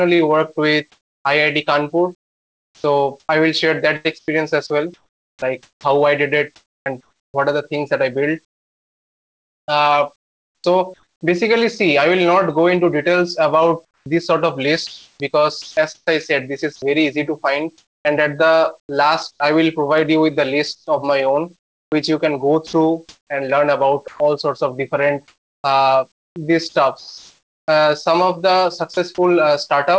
worked with IIT Kanpur. So I will share that experience as well, like how I did it and what are the things that I built. Uh, so basically see i will not go into details about this sort of list because as i said this is very easy to find and at the last i will provide you with the list of my own which you can go through and learn about all sorts of different uh, these stuffs uh, some of the successful uh, startup